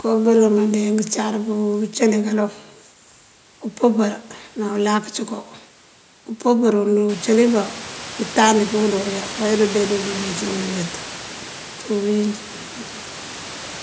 bërëmb ngenjee ngëëcar pëëncili kaloŋ umpëmbër na uláa këcëko. Umpëmbëër undúcilibá pëëntan duundoon uyá. Ayándúudeedul ibeeţ ngëyët ţí úwinjí.